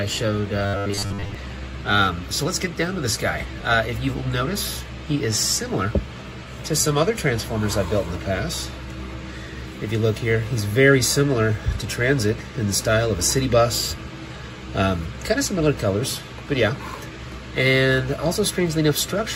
I showed uh, recently. Um, so let's get down to this guy. Uh, if you will notice, he is similar to some other Transformers I've built in the past. If you look here, he's very similar to Transit in the style of a city bus. Um, kind of similar colors, but yeah. And also, strangely enough,